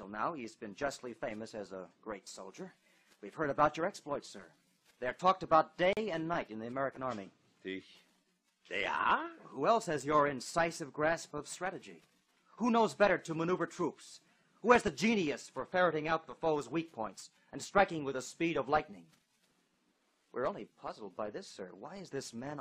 till now, he's been justly famous as a great soldier. We've heard about your exploits, sir. They are talked about day and night in the American Army. Ich they are? Who else has your incisive grasp of strategy? Who knows better to maneuver troops? Who has the genius for ferreting out the foe's weak points and striking with the speed of lightning? We're only puzzled by this, sir. Why is this man